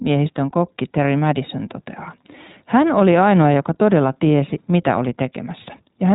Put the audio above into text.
miehistön kokki Terry Madison toteaa. Hän oli ainoa, joka todella tiesi, mitä oli tekemässä, ja hän